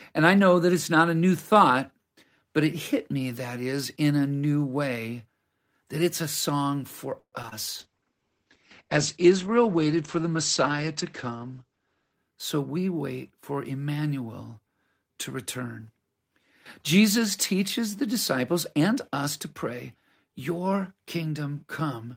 And I know that it's not a new thought, but it hit me, that is, in a new way, that it's a song for us. As Israel waited for the Messiah to come, so we wait for Emmanuel to return. Jesus teaches the disciples and us to pray your kingdom come